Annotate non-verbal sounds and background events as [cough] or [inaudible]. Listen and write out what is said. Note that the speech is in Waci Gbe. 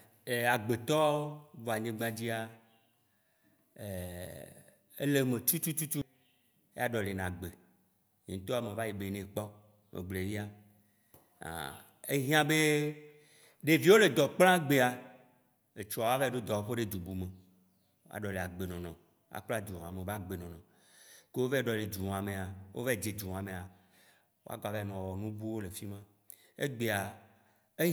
[hesitation] agbetɔ va anyigba dzia, [hesitation] ele eme tutututu ya ɖɔlina agbe, nye ŋtɔa meva yi benin kpɔ, megblɔe fia, anh ehiã be, ɖeviwo le dɔ kpla egbea, etsɔa woava yi ɖo dɔwɔfe ɖe dzu bu me, woa ɖɔli agbenɔnɔ, akpla dzu ma me ba gbenɔnɔ, ke wo vayi ɖɔli dzu wã mea wo va yi dze dzu wã mea, woa gba va yi nɔ wɔ nu buwo le fima. Egbea